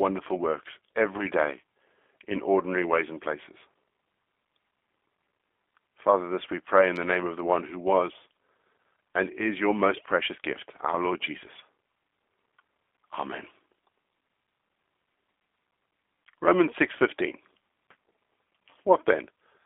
wonderful works every day in ordinary ways and places. Father, this we pray in the name of the one who was and is your most precious gift, our Lord Jesus. Amen. Romans 6:15 What then?